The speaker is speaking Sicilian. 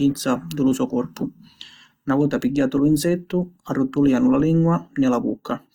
lunghizza di lu so corpu. Na vota pigghiatu lu insettu, arrutulianu la lingua ni la vucca